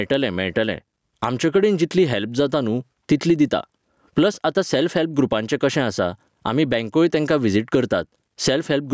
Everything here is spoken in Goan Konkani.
मेळटलें मेळटलें. आमचेकडेन जितली हॅल्प जाता न्हू, तितली दितां. प्लस आतां सॅल्फ हॅल्प ग्रुपांचें कशें आसा, आमी बँकोय तेंका व्हिजिट करतात, सॅल्फ हेल्प